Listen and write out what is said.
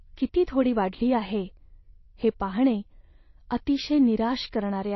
किती थोडी वाढली आहे हे पाहणे अतिशय निराश करणारे